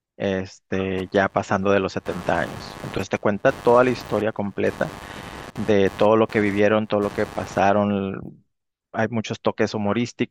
este, ya pasando de los 70 años. Entonces te cuenta toda la historia completa de todo lo que vivieron, todo lo que pasaron. Hay muchos toques humorísticos,